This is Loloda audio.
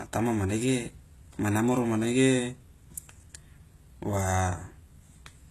tama manege manamoro manege wa